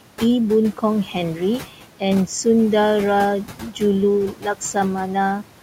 Ee Boon Kong Henry and Sundarajulu Lakshmana